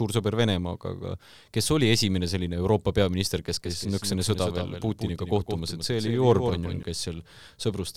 suur sõber Venemaaga, aga kes oli esimene selline Euroopa peaminister, kes käis nõks enne sõda veel Putiniga kohtumas, et see oli ju Orbán ju, kes seal sõbrustamas